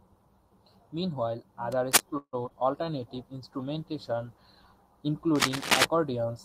Meanwhile, others explored alternative instrumentation, including accordions,